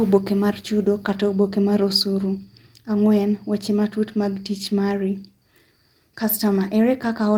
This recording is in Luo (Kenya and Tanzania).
oboke mar chudo kata oboke mar osuru. Ang'wen, weche matut mag tich mari. Kastoma, ere kaka